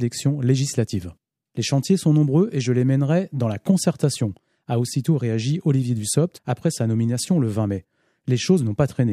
élections législatives. Les chantiers sont nombreux et je les mènerai dans la concertation, a aussitôt réagi Olivier Dussopt après sa nomination le 20 mai. Les choses n'ont pas traîné.